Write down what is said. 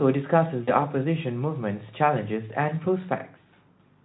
discusses the opposition movement's challenges and prospects